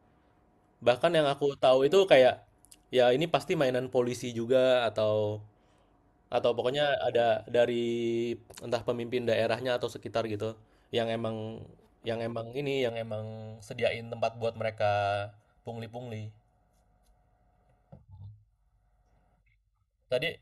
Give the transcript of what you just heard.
Bahkan yang aku tahu itu kayak ya ini pasti mainan polisi juga atau Atau pokoknya ada dari entah pemimpin daerahnya atau sekitar gitu, yang emang yang emang ini, yang emang sediain tempat buat mereka pungli-pungli. Tadi